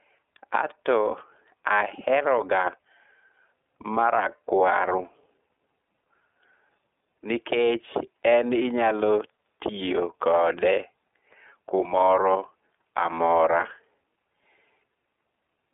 anto aheroga marakwaro nikech en inyalo tiyo kode kumoro amora